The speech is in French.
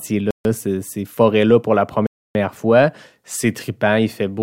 sentier-là, ces forêts-là pour la première fois. C'est tripant, il fait beau,